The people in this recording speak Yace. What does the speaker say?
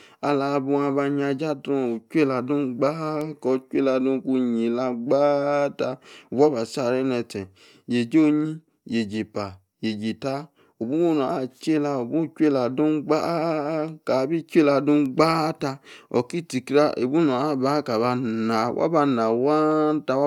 alibun aba si arie ne̱ze̱ yeji onyi, yeji epa, yeji eta wu bu chuela adung ku yela gbata wu bu aba si ariene̱ze̱ yeji onyi, yeji epa yeji epa, yeji eta. Ka bu chuela adum gba ta wa nu riaria